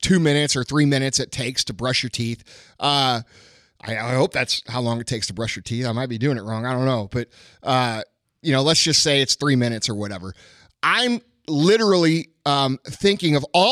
two minutes or three minutes it takes to brush your teeth, uh, I, I hope that's how long it takes to brush your teeth. I might be doing it wrong. I don't know. But, uh, you know, let's just say it's three minutes or whatever. I'm literally um, thinking of all